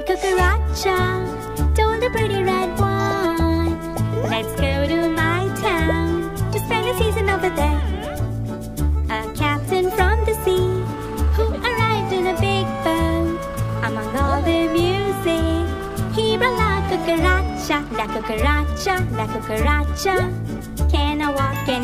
cucaracha. cucaracha, la cucaracha cannot walk